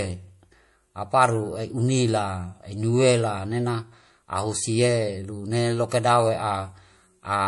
aparu ei unila nuela nena ahusie lu ne loke dau'e